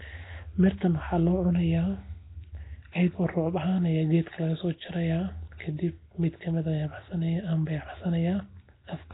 Mirtaan waxaa loo cunayaa ayadoo roob ahaan ayaa geedka lagasoo jarayaa kadib mid kamid ah ayaan baxsanayaa afka